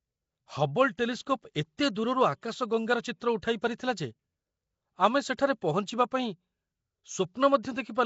Hubble telescope ଏତେ ଦୂରରୁ ଆକାଶଗଙ୍ଗାର ଚିତ୍ର ଉଠାଇ ପାରିଥିଲା ଯେ ଆମେ ସେଠାରେ ପହଞ୍ଚିବା ପାଇଁ ସ୍ୱପ୍ନ ମଧ୍ୟ ଦେଖିପାରିଲୁ